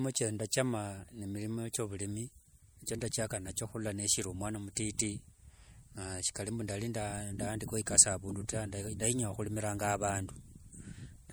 kiandachama nemirimo cho vurimi, nichandachaka nachio nesiri omwana omutiti, shikari mbu ndari ndandiikwa ikasi avundu ta, ndayiinyanga hurimiranga avandu,